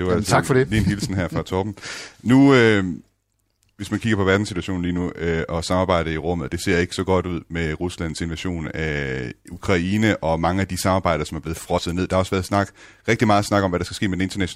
var Jamen, altså tak for det. lige en hilsen her fra Torben. Nu, uh, hvis man kigger på verdenssituationen lige nu, øh, og samarbejdet i rummet, det ser ikke så godt ud med Ruslands invasion af Ukraine, og mange af de samarbejder, som er blevet frosset ned. Der har også været snak, rigtig meget snak om, hvad der skal ske med den internationale